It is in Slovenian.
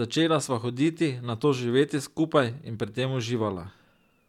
Začela sva hoditi, nato živeti skupaj, in pri tem uživala.